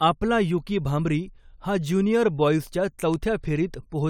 आपला युकी भांबरी हा ज्युनिअर बॉइजच्या चौथ्या फेरीत